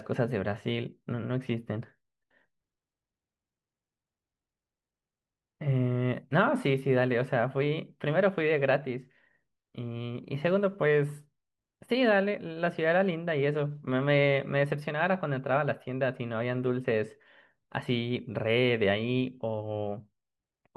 cosas de Brasil no, no existen. Eh, no, sí, sí, dale, o sea, fui, primero fui de gratis y, y segundo, pues, sí, dale, la ciudad era linda y eso, me, me, me decepcionaba era cuando entraba a las tiendas y no habían dulces así re de ahí o,